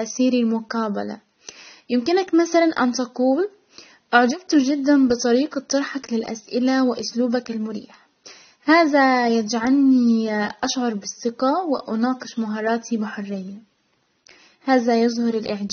سير المقابلة، يمكنك مثلا ان تقول اعجبت جدا بطريقة طرحك للاسئلة واسلوبك المريح. هذا يجعلني اشعر بالسقة واناقش مهاراتي بحرية، هذا يزهر الاعجاب